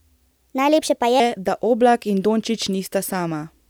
Najlepše pa je, da Oblak in Dončić nista sama.